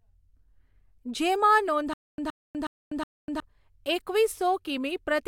જેમાં નોંધાયેલા ઝડપ એકવીસો કિમી પ્રતિ